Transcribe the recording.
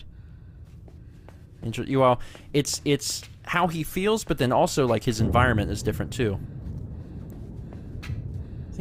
Inter- you all, it's it's how he feels, but then also like his environment is different too. I